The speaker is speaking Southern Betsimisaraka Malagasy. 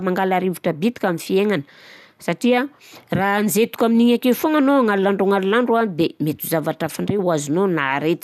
mangala rivotra bitika amin'ny fiaignana satria raha anjetoko aminigny ake foana anao agnalinandro agnalinandro an de mety ho zavatra hafa ndray ho azonao na